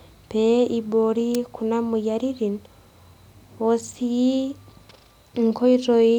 pee eiboori Kuna moyiaritin o sii inkoitoi